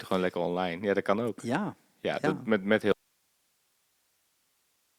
het gewoon lekker online. Ja, dat kan ook. Ja. Ja, met, met heel